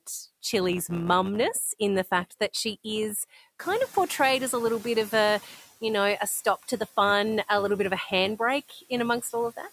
at Chilli's mumness in the fact that she is kind of portrayed as a little bit of a, you know, a stop to the fun, a little bit of a handbrake in amongst all of that?